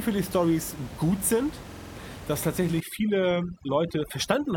viele Stories gut sind, dass tatsächlich viele Leute verstanden haben,